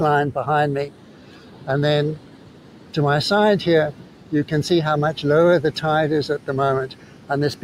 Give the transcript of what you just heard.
line behind me. And then to my side here, you can see how much lower the tide is at the moment. And this